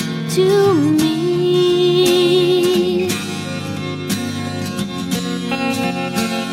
to me.